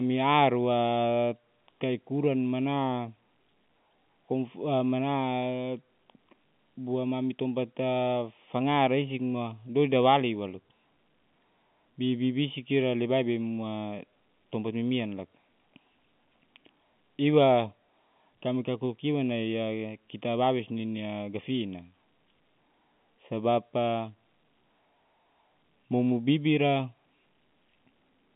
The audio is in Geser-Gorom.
Mamiaruat kaikuranmanat. kunfuamanat. boamami tompat'e fanga rezingmo dodilawali walo. Bibibisik kira lebai bemuat tompat mimian loka, iwa kami kakuk iwa nai'a kita babis nini'a gafin'a. Sabab'a mumubibira